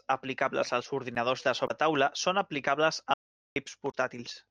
aplicables als ordinadors de sobretaula són aplicables equips portàtils.